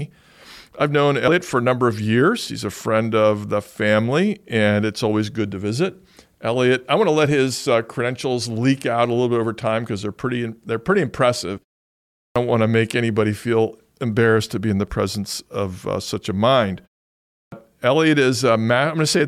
I've known Elliot for a number of years. He's a friend of the family, and it's always good to visit. Elliot, I want to let his uh, credentials leak out a little bit over time because they're pretty they're pretty impressive, don't want to make anybody feel embarrassed to be in the presence of uh, such a mind. But Elliot is a ma- I'm going to say it